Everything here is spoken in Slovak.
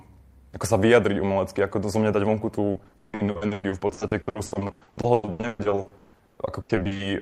ako sa vyjadriť umelecky, ako to zo mňa dať vonku tú feminínnu energiu v podstate, ktorú som dlhodobo nevedel ako keby